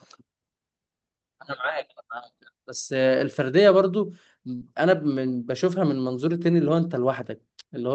انا معاك أنا معاك. بس آه، الفرديه برضو انا ب- من بشوفها من منظور تاني اللي هو انت لوحدك اللي